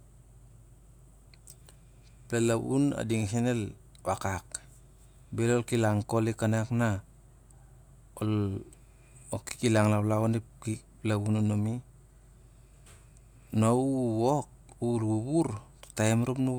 lalaun ading sen el wakak, bel ol kilang oli kanak ol kikilang laulau on ep lalaun aniami. Na u wok, u weeweer, to taim rop na u